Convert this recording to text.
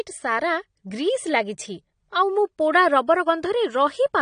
ସାରା grease ଲାଗିଛି ଆଉ ମୁଁ ପୋଡ଼ା ରବର ଗନ୍ଧରେ ରହିପାରୁନି